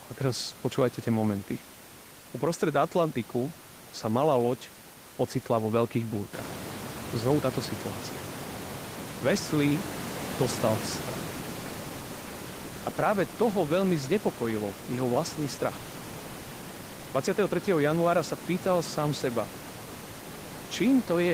A teraz počúvajte tie momenty. Uprostred Atlantiku sa malá loď ocitla vo veľkých búrkach. Znovu táto situácia. Wesley dostal strach. A práve toho veľmi znepokojilo jeho vlastný strach. 23. januára sa pýtal sám seba, čím to je,